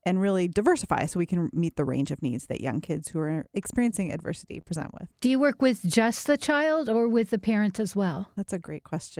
and really diversify so we can meet the range of needs that young kids who are experiencing adversity present with. Do you work with just the child or with the parents as well? That's a great question.